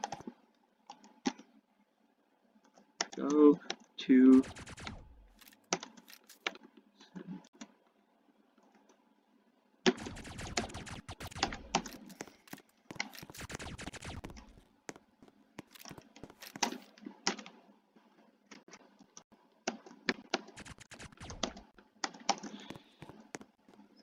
go to